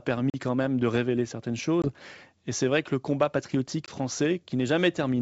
permis quand même de révéler certaines choses. Et c'est vrai que le combat patriotique français, qui n'est jamais terminé,